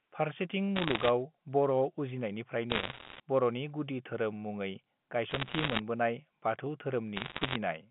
फार्सेथिं मुलुगाव बर उजिनायनिफ्रायनो बरनि गुदि धोरोम मुङै गायसनथि मोनबोनाय बाथौ धोरोमनि फुजिनाय